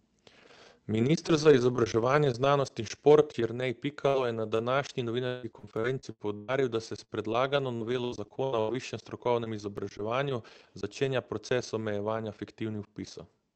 Minister za izobraževanje, znanost in šport Jernej Pikalo je na današnji novinarski konferenci poudaril, da se s predlagano novelo zakona o višjem strokovnem izobraževanju začenja proces omejevanja fiktivnih vpisov.